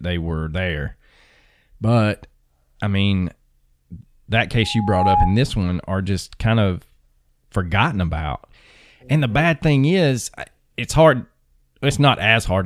they were there. But I mean, that case you brought up and this one are just kind of forgotten about. And the bad thing is, it's hard. It's not as hard